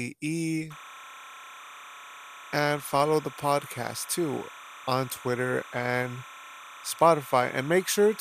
And follow the podcast too on Twitter and Spotify. And make sure